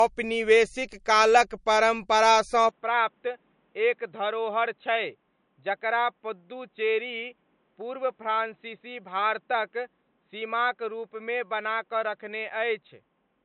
औपनिवेशिक कालक परम्परासँ प्राप्त एक धरोहर छै जकरा पुद्दुचेरी पूर्व फ्रान्सीसी भारतक सीमाक रूपमे बना कऽ रखने अछि।